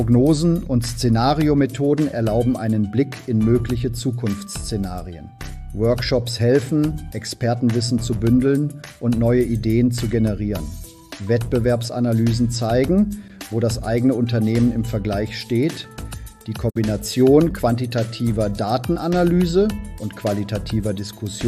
Prognosen und Szenariomethoden erlauben einen Blick in mögliche Zukunftsszenarien. Workshops helfen, Expertenwissen zu bündeln und neue Ideen zu generieren. Wettbewerbsanalysen zeigen, wo das eigene Unternehmen im Vergleich steht, die Kombination quantitativer Datenanalyse und qualitativer Diskussion